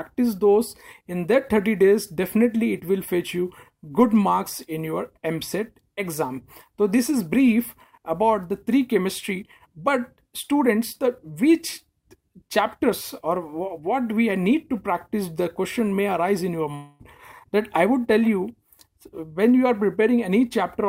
practice those in that 30 days definitely it will fetch you good marks in your EAMCET exam so this is brief about the three chemistry but students that which chapters or what we need to practice the question may arise in your that i would tell you when you are preparing any chapter